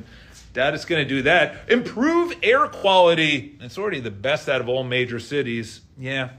That is going to do that. Improve air quality. It's already the best out of all major cities. Yeah,